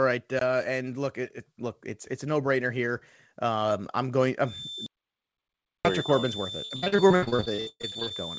right, uh, and look, it, it, look, it's it's a no brainer here. Um, I'm going. Um, Patrick Corbin's going. worth it. Patrick Corbin's worth it. It's it's worth going. All right,